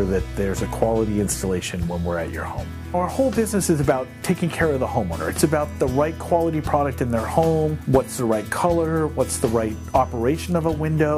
that there's a quality installation when we're at your home. Our whole business is about taking care of the homeowner. It's about the right quality product in their home, what's the right color, what's the right operation of a window